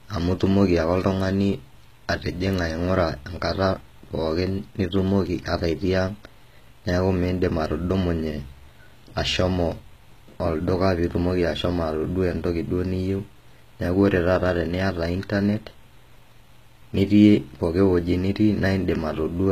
amu itumoki ake oltung'ani atijing'a aing'ura kaatar pookin nitumoki ata itii ang' . Neeku midim atudumunye ashomo olduka pitomi ashomo atudua entoki niyeu. Neeku ore taata teniyata internet niiti pokin weji niti naa idim